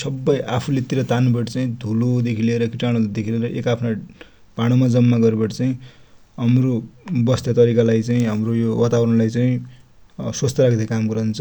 सबै आफु तिर तान्बटी चाइ धुलो देखि लिएर किटाणु देखि लिएर एक आफ्ना भाडो मा जम्मा गर्बटी हम्रो बस्त्या तरिका लाइ, हम्रो बताबरण लाइ चाइ स्वस्थ राख्द्या काम गरन्छ।